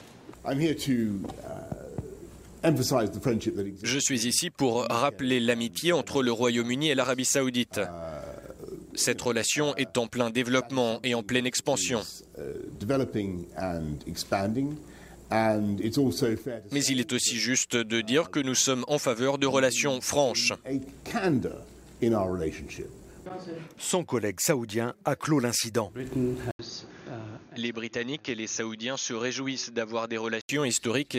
Uh, Je suis ici pour rappeler l'amitié entre le Royaume-Uni et l'Arabie saoudite. Uh, cette relation est en plein développement et en pleine expansion. Uh, Mais il est aussi juste de dire que nous sommes en faveur de relations franches. Son collègue saoudien a clos l'incident. Uh, les Britanniques et les Saoudiens se réjouissent d'avoir des relations historiques et